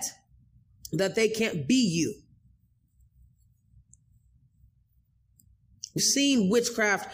that they can't be you. seen witchcraft